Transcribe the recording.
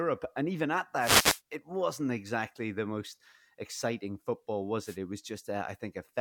Europe, and even at that, it wasn't exactly the most exciting football was it? It was just, uh, I think,